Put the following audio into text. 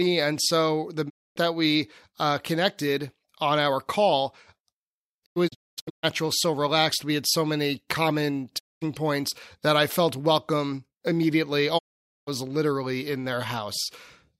me. And so the that we uh, connected on our call, it was just so natural, so relaxed. We had so many common touching points that I felt welcome immediately, almost was literally in their house.